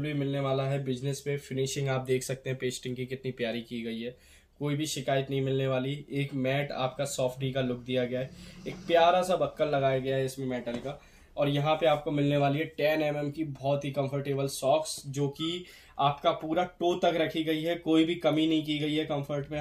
मिलने वाला है बिजनेस पे फिनिशिंग आप देख सकते हैं पेस्टिंग की कितनी प्यारी की गई है कोई भी शिकायत नहीं मिलने वाली एक मैट आपका सॉफ्टी का लुक दिया गया है एक प्यारा सा बक्कल लगाया गया है इसमें मेटल का और यहाँ पे आपको मिलने वाली है टेन एम mm की बहुत ही कंफर्टेबल सॉक्स जो कि आपका पूरा टो तक रखी गई है कोई भी कमी नहीं की गई है कंफर्ट में